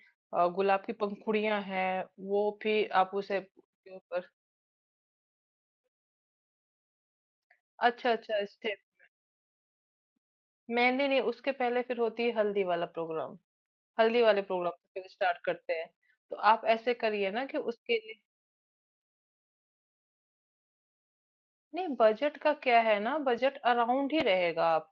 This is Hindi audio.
अ, गुलाब की पंखुड़ियां हैं वो भी आप उसे अच्छा अच्छा मेहंदी नहीं उसके पहले फिर होती है हल्दी वाला प्रोग्राम हल्दी वाले प्रोग्राम से फिर स्टार्ट करते हैं तो आप ऐसे करिए ना कि उसके लिए नहीं बजट का क्या है ना बजट अराउंड ही रहेगा